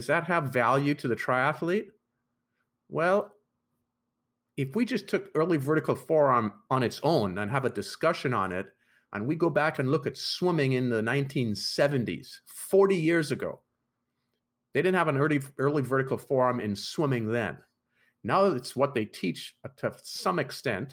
that have value to the triathlete? Well, if we just took early vertical forearm on its own and have a discussion on it, and we go back and look at swimming in the 1970s, 40 years ago, they didn't have an early, early vertical forearm in swimming then. Now it's what they teach to some extent